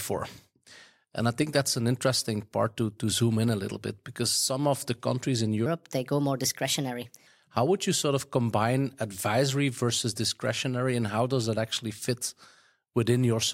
before. And I think that's an interesting part to, to zoom in a little bit because some of the countries in Europe, they go more discretionary. How would you sort of combine advisory versus discretionary and how does that actually fit within your